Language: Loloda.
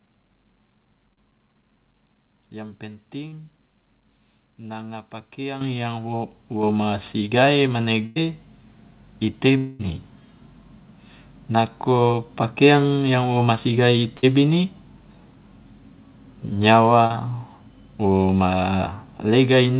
yang penting nanga pakeang yang wo wo ma sigae manege i tebini, nako pakeang yang wo ma sigae i tebini nyawa wo ma lega ino